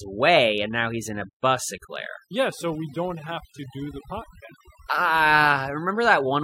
way and now he's in a bus eclair. Yeah, so we don't have to do the podcast. Ah, uh, remember that one